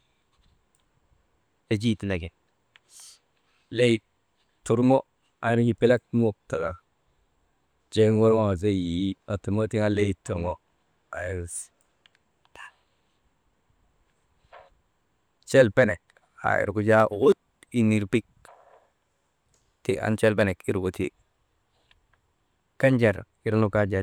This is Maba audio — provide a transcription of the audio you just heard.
enjii tindagin leyit turŋo aa irnu bilak nuŋok taka jeŋ worŋoka zeyit aa turŋoo tiŋ an leyit turŋo aa irnu ti, celbenek aa irgu jaa hut winirbik tii an celbenek wirgu ti, kenjer irnu kaa jaa